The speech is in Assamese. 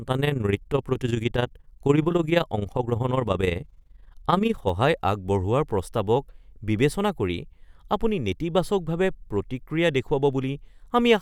সন্তানে নৃত্য প্ৰতিযোগিতাত কৰিবলগীয়া অংশগ্ৰহণৰ বাবে আমি সহায় আগবঢ়োৱাৰ প্ৰস্তাৱক বিবেচনা কৰি আপুনি নেতিবাচকভাৱে প্ৰতিক্ৰিয়া দেখুৱাব বুলি আমি